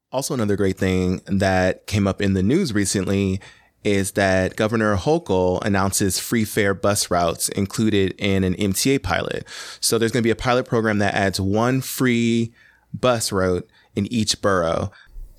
also, another great thing that came up in the news recently is that Governor Hochul announces free fare bus routes included in an MTA pilot. So there's going to be a pilot program that adds one free bus route in each borough.